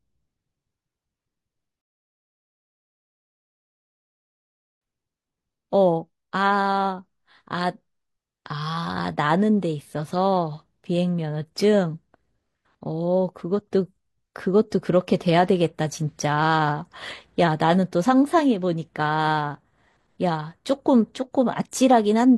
어, 아, 아, 아, 나는 데 있어서 비행면허증? 어, 그것도, 그것도 그렇게 돼야 되겠다, 진짜. 야, 나는 또 상상해보니까, 야, 조금, 조금 아찔하긴